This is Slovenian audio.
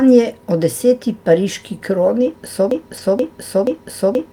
Sanje o deseti pariški kroni so